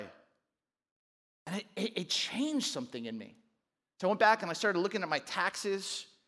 And it, it, it changed something in me. So I went back and I started looking at my taxes